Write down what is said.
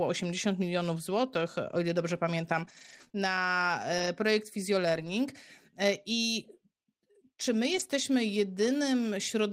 było 80 milionów złotych, o ile dobrze pamiętam, na e, projekt Physiolearning e, i czy my jesteśmy jedynym